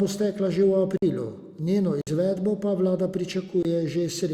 bo stekla že v aprilu, njeno izvedbo pa vlada pričakuje že